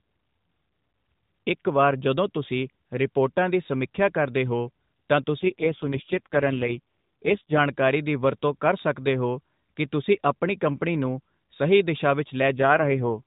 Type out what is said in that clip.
ਇੱਕ ਵਾਰ ਜਦੋਂ ਤੁਸੀਂ ਰਿਪੋਰਟਾਂ ਦੀ ਸਮੀਖਿਆ ਕਰਦੇ ਹੋ, ਤਾਂ ਤੁਸੀਂ ਇਹ ਸੁਨਿਸ਼ਚਿਤ ਕਰਨ ਲਈ ਇਸ ਜਾਣਕਾਰੀ ਦੀ ਵਰਤੋਂ ਕਰ ਸਕਦੇ ਹੋ ਕਿ ਤੁਸੀਂ ਆਪਣੀ ਕੰਪਨੀ ਨੂੰ ਸਹੀ ਦਿਸ਼ਾ ਵਿੱਚ ਲੈ ਜਾ ਰਹੇ ਹੋ।